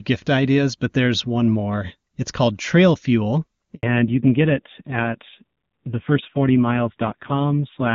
gift ideas, but there's one more. It's called Trail Fuel, and you can get it at thefirst40miles.com slash